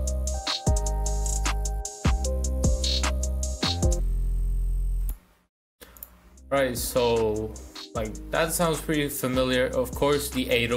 Right, so like that sounds pretty familiar. Of course, the Aeroid